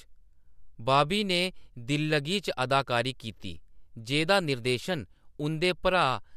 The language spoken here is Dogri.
बाबी ने दिल्लगी च अदाकारी कीती, जेह्‌दा निर्देशन उंʼदे भ्राऽ